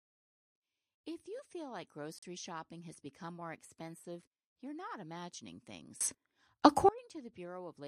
If you feel like grocery shopping has become more expensive, you're not imagining things. According to the Bureau of